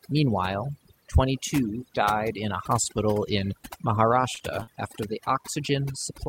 Meanwhile, 22 died in a hospital in Maharashtra after the oxygen